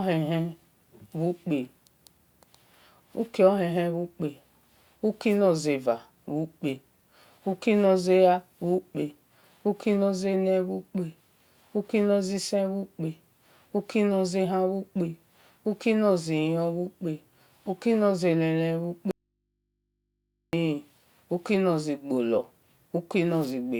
hehe bhu kpe uki no zehar bhu kpe uki nor zene bhu kpe uki nor zi sen bhu kpe uki nor ze han bhu kpe oki nor zi hion bhu kpe uki nor zi hion bhu kpe sin bhu kpe uki nor zi gbolor uki nor si